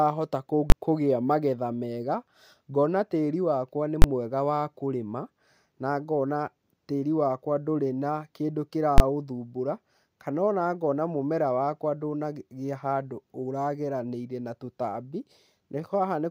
ndĩrahota kũgĩa magetha mega, ngona tĩri wakwa nĩ mwega wa kũrĩma na ngona tĩri wakwa ndũrĩ na kĩndũ kĩraũthumbũra, kana ona ngona mũmera wakwa ndũnagĩa handũ ũrageranĩire na tũtambi, rĩu haha nĩ